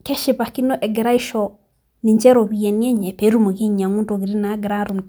keshipakino egira aisho ninche iropiyiani enye pee etumoki ainyiangu ntokitin naagirae ainyiangu